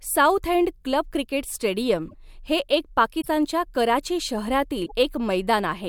Southend club cricket stadium हे एक पाकिस्तानच्या कराची शहरातील एक मैदान आहे.